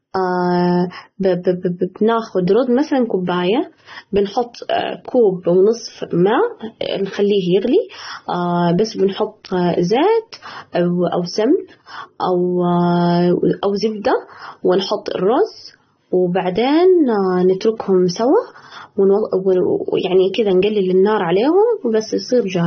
ب ب ب بناخذ أر مثلاً كوباية بنحط كوب ونصف ماء، نخليه يغلي، بس بنحط زيت أو أو سمن أو زبدة، ونحط الرز، وبعدين نتركهم سوا، و ونو ويعني كده نجلل النار عليهم، بس يصير